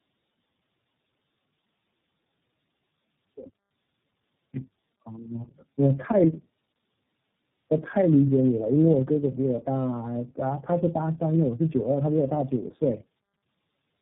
对，哦，我太我太理解你了，因为我哥哥比我大，啊他是八三的，我是九二，他比我大九岁。